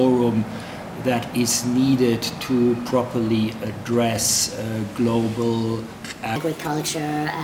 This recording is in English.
that is needed to properly address uh, global agriculture